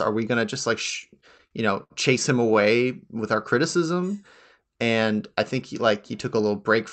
Are we going to just like, sh- you know, chase him away with our criticism? and I think he like he took a little break